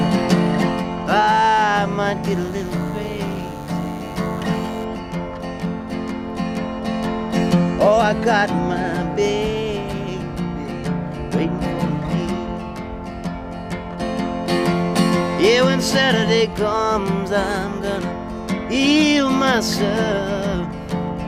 I might get a little crazy. Oh, I got my Saturday comes, I'm gonna heal myself.